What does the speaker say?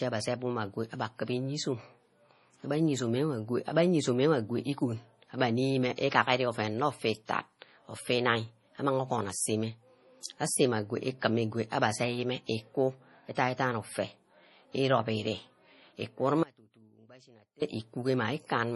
abbe aje aseb umeh ago, ava kubba iye-izome, abba aya aizome ewe ago, aba aya izome ewe ago igon, abbe nime igahari oven nne ofai itat, ofia inine, agmag orgun aseme, aseme ago ikim, ikim igo abbe asiame, iku adadan offa irobini, ikunuma ikuhuma ikun